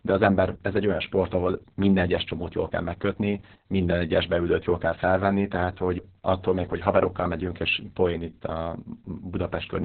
de az ember, ez egy olyan sport, ahol minden egyes csomót jól kell megkötni, minden egyes beülőt jól kell felvenni, tehát hogy attól még, hogy haverokkal megyünk és poén itt a Budapest környéki